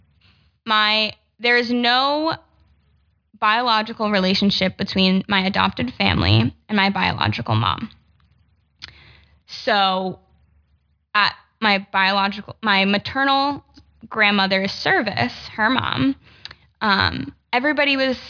my there is no biological relationship between my adopted family and my biological mom. So, at my biological, my maternal grandmother's service, her mom, um, everybody was